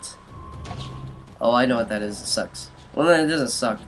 Oh, I know what that is. It sucks. Well, it doesn't suck,